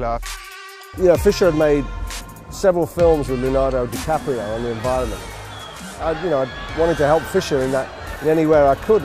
You know, Fisher had made several films with Leonardo DiCaprio on the environment. I, you know, I wanted to help Fisher in that in anywhere I could